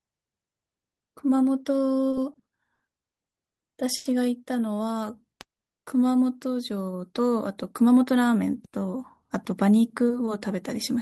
熊本、私が行ったのは、熊本城と、あと熊本ラーメンと、あと馬肉を食べたりしま